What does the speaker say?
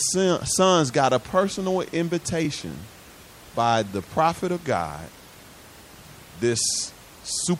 sons got a personal invitation by the prophet of God this